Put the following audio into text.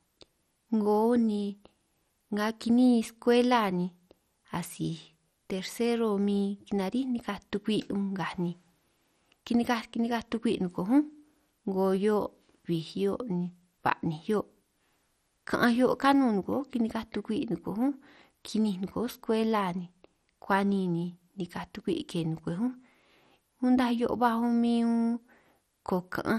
'ngoj ni nnga ki'nin skwela ni asij tersero min kinaríj nikaj tukwi' ngaj ni, kinikaj kinikaj tukwi' 'nkoj ñúnj 'ngo hio', bij hio', ba'ninj hio', ka'anj hio', kanun 'ngo kinikaj tukwi' nkoj únj, ki'ninj 'nkoj únj skwela ni kuan' ni nikaj tukwi' ke nkoj únj, untaj hio'o baj únj min únj ko ka'anj